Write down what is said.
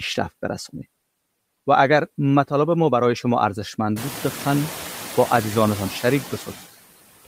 پیشرفت برسانید و اگر مطالب ما برای شما ارزشمند بود لطفا با عزیزانتان شریک بسازید